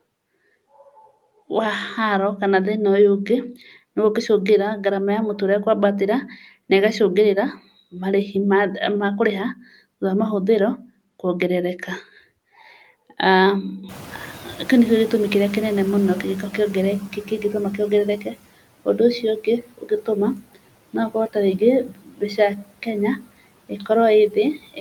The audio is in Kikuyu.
wa haaro kana thĩna ũyũ ũngĩ, nĩguo ũngĩcũngĩrĩra ngarama ya mũtũrĩre kwambatĩra, na ĩgacũngĩrĩra marĩhi makũrĩha thutha wa mahũthĩro kuongerereka. Kĩu nĩkĩo gĩtũmi kĩrĩa kĩnene mũno kũngĩkorwo, kĩngĩtũma kĩongerereke. Ũndũ ũcio ũngĩ ũngĩtũma, na akorwo ta rĩngĩ mbeca Kenya, ĩkorwo ĩthĩ ĩngĩkorwo